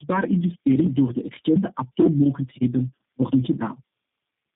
zichtbare investering door de erkende atoommogendheden worden gedaan.